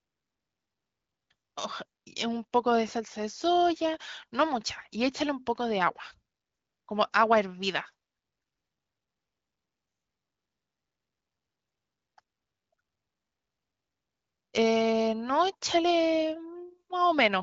Oj, y un poco de salsa de soya, no mucha, y échale un poco de agua, como agua hervida. Eh, no échale mm, más o menos.